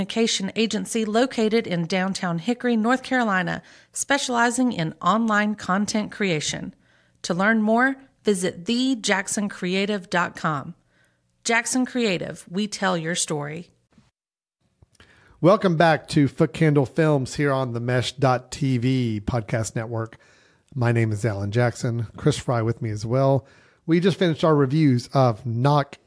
communication agency located in downtown Hickory, North Carolina, specializing in online content creation. To learn more, visit thejacksoncreative.com. Jackson Creative, we tell your story. Welcome back to Foot Candle Films here on the Mesh.tv podcast network. My name is Alan Jackson. Chris Fry with me as well. We just finished our reviews of Knock